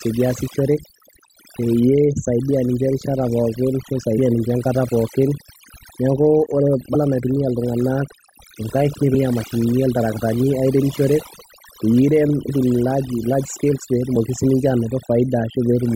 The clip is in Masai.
to get profit of this seedlings and make use of them so that it helps them at all times so instead of people using their hands them use machines like tractor to do planting in to do farming in Large scales so that they get profit faida and plant more